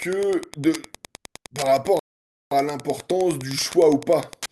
que de par rapport à l'importance du choix ou pas,